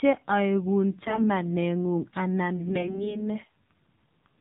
aeku chamaneng'ung' anan nenyine